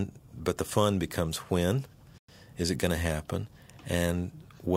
but the fun becomes when is it going to happen, and